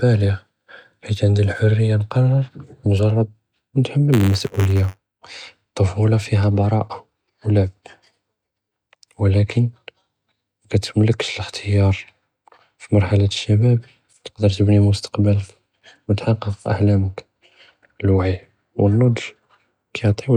בַּאלֶע בְּחִית עַנְדִי לְחֻרִיַּה נְקَرֶּר נְגְ׳רֶּב נְתְחַמֶּל לְמַסְאֻולִיַּה، אֶטְּפוּלַה פִיהַא בְּרַאַה וּלְעַב וּלַכִּן כִּתְמְלֶכְּש אֶלְאִכְתִיַאר, פַמַרְחַלַה אֶשְּשַבַּאבּ תְּקְדֶּר תְבְּנִי מֻסְתַקְבַּל וּתְחַקֶּק אַחְלַאמֶכּ، אלְוַעִי וְאֶנְנֻדְ׳ג כִּיַעְטִיוּ